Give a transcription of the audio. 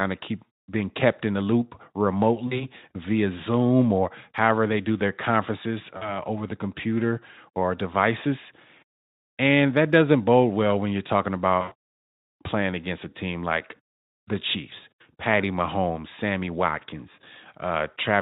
kind of keep being kept in the loop remotely via Zoom or however they do their conferences over the computer or devices. And that doesn't bode well when you're talking about playing against a team like the Chiefs, Patty Mahomes, Sammy Watkins, uh, Travis